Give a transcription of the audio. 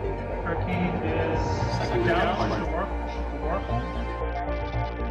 Hurricane is Second down. Shoot the Oracle. Oracle.